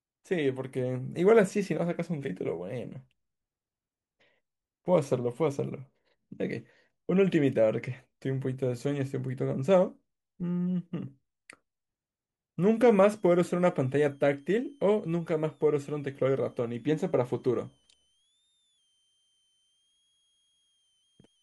sí, porque igual así si no sacas un título, bueno, puedo hacerlo, puedo hacerlo. Ok, una ultimita, ahora que estoy un poquito de sueño, estoy un poquito cansado. Ujú. Nunca más poder usar una pantalla táctil o nunca más poder usar un teclado y ratón. Y piensa para futuro.